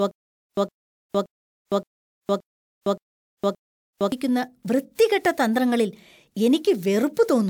ഉപയോഗിക്കുന്ന വൃത്തികെട്ട തന്ത്രങ്ങളിൽ എനിക്ക് വെറുപ്പ് തോന്നുന്നു.